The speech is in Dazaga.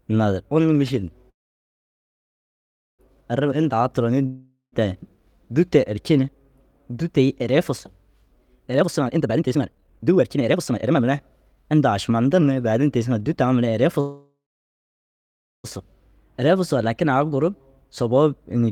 Naazire unnu mîšil errim inta au turonii tayi. Dû te erci ni dû tê-i erei fusu. Erei fusuŋa inta baadin tiisiŋar dûu erei ni fusuŋar erema mire inta ašimandin ni baadin tiisiŋa dû taŋa mire erci ni eree fusuŋa erema mire inta ašiman dintin ni baadin tiisiŋa dû taŋa mire eree fusu. Eree fusuŋa lakin au guru sobou inii